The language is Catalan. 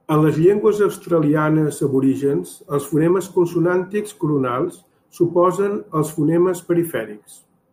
En les Llengües australianes aborígens els fonemes consonàntics coronals s'oposen als fonemes perifèrics.